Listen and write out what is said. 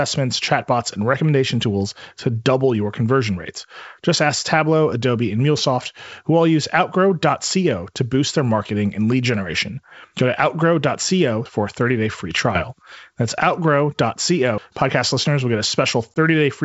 assessments, chatbots, and recommendation tools to double your conversion rates. Just ask Tableau, Adobe, and MuleSoft, who all use outgrow.co to boost their marketing and lead generation. Go to outgrow.co for a 30 day free trial. That's outgrow.co. Podcast listeners will get a special 30 day free